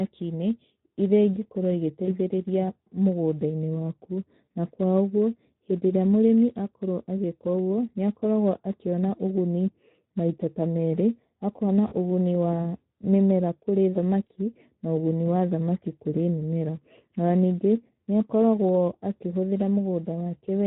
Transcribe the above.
thamaki-inĩ, irĩa ingĩkorwo igĩteithĩrĩria mũgũnda-inĩ waku. Na kwa ũguo, hĩndĩ ĩrĩa mũrĩmi akorwo agĩĩka ũguo, nĩ akoragwo akĩona ũguni maita ta meerĩ, akona ũguni wa mĩmera kũrĩ thamaki, na ũguni wa thamaki kũrĩ mĩmera. Ona ningĩ, nĩ akoragwo akĩhũthĩra mũgũnda wake